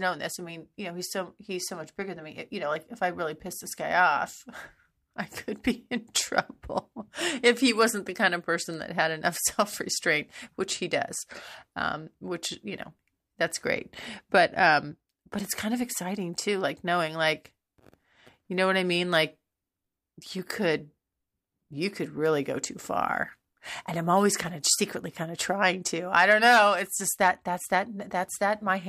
known this I mean you know he's so he's so much bigger than me you know like if I really piss this guy off I could be in trouble if he wasn't the kind of person that had enough self restraint, which he does, um, which, you know, that's great. But, um, but it's kind of exciting too, like knowing, like, you know what I mean? Like, you could, you could really go too far. And I'm always kind of secretly kind of trying to. I don't know. It's just that, that's that, that's that my